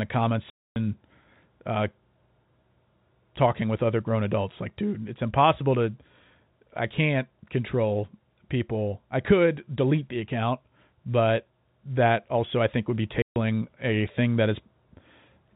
a comment section uh, talking with other grown adults like dude it's impossible to i can't control people i could delete the account but that also i think would be tabling a thing that has